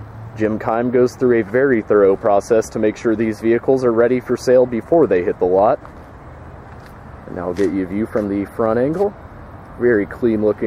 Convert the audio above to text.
Jim Keim goes through a very thorough process to make sure these vehicles are ready for sale before they hit the lot. And now I'll get you a view from the front angle. Very clean looking